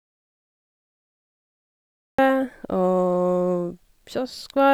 og kioskvarer